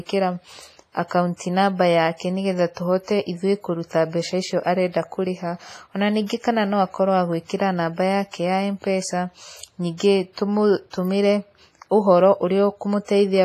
gwĩkĩra akaunti namba yake nĩ getha tũhote ithuĩ kũruta mbeca icio arenda kũrĩha. Ona ningĩ kana no akorwo agwĩkĩra namba yake ya M-pesa, nyingĩ tũmũtũmĩre ũhoro ũrĩa ũkũmũteithia